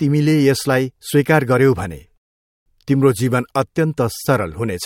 तिमीले यसलाई स्वीकार गऱ्यौ भने तिम्रो जीवन अत्यन्त सरल हुनेछ।